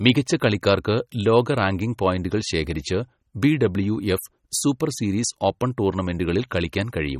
മികച്ച കളിക്കാർക്ക് ലോക റാങ്കിംഗ് പോയിന്റുകൾ ശേഖരിച്ച് ബി.ഡബ്ല്യു.എഫ് സൂപ്പർ സീരീസ് ഓപ്പൺ ടൂർണമെൻറ്റുകളിൽ കളിക്കാൻ കഴിയും.